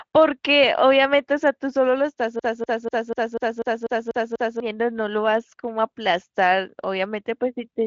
porque obviamente, o sea, tú solo lo estás sosteniendo, no lo vas como a aplastar. Obviamente, pues sí te-